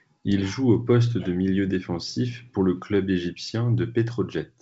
Il joue au poste de milieu défensif pour le club égyptien de Petrojet.